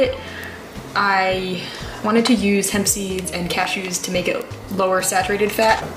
I wanted to use hemp seeds and cashews to make it lower saturated fat.